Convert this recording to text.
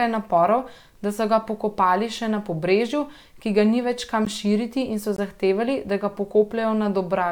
naporov, da so ga pokopali še na Pobrežju, ki ga ni več kam širiti in so zahtevali, da ga pokopljejo na Dobravi.